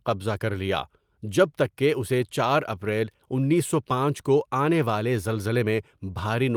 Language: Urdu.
قبضہ کر لیا جب تک کہ اسے چار اپریل انیسو پانچ کو آنے والے زلزلے میں بھاری